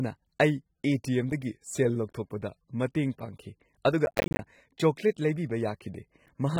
ꯑꯃꯅ ꯑꯩ A. T. ꯑꯦꯝ.ꯗꯒꯤ ꯁꯦꯜ ꯂꯧꯊꯣꯛꯄꯗ ꯃꯇꯦꯡ ꯄꯥꯡꯈꯤ ꯑꯗꯨꯒ ꯑꯩꯅ ꯆꯣꯀ꯭ꯂꯦꯠ ꯂꯩꯕꯤꯕ ꯌꯥꯈꯤꯗꯦ꯫ ꯃꯍꯥꯛ